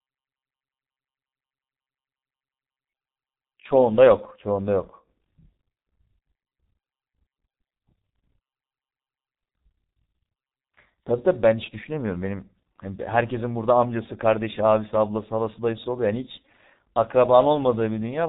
Çoğunda yok, çoğunda yok. Tabii tabii ben hiç düşünemiyorum. Benim hem herkesin burada amcası, kardeşi, abisi, ablası, halası, dayısı oluyor. Yani hiç akraban olmadığı bir dünya